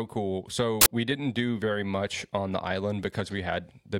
cool. So we didn't do very much on the island because we had the